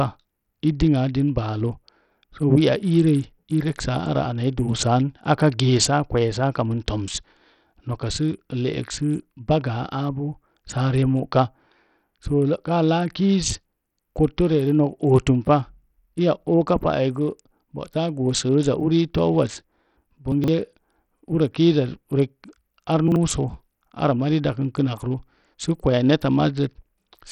pa i dinŋa ding baalə sə wi'a iirəi i reksaa ara ina do̱o̱ san a kwe̱e̱ sə a kamən to̱ms no̱ka sə lə'ək sə baga āā sə a rəə muka. Səə kaā lāā kiiz kotto ri'eri no̱k o̱o̱tumpa. Iya o̱o̱kapa aigə bota a goo səəza uri i to̱’ owaz bongə ura kiizaz rək ar núússə ara mari i dakən kənakrə sə kwee neta mazzət